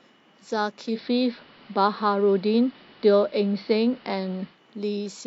Zulkifli Baharudin Teo Eng Seng and Lee Seow